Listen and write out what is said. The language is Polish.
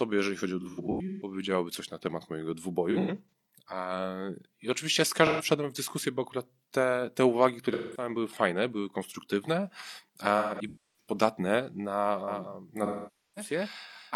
osoby, jeżeli chodzi o dwubój, powiedziałoby coś na temat mojego dwuboju. Mhm. I oczywiście z każdym wszedłem w dyskusję, bo akurat te, te uwagi, które były fajne, były konstruktywne i były też podatne na, na